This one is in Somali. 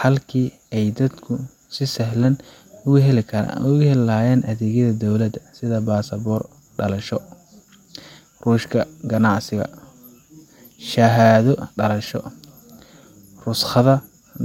halkii ay dadku si sahlan uga heli lahaayeen adeegyada dowladda sida baasaboor dalbasho, rukhsad ganacsi, shahaado dhalasho, rukhsadda